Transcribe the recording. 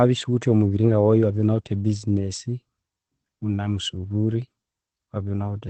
esiwuwithe omubiri nga woyo ewabya ewunawithe e business ghunemusuburi ewabya ewunawithe